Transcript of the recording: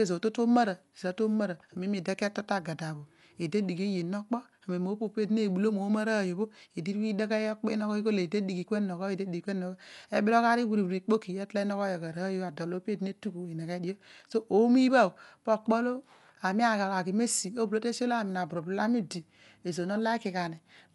eedi no tugh bho ineghe dio, so ono ibha bha po okpo lo aami aghi meesi oblodio te esi olo aami naraburu blol idi, ezoor noliki gha ni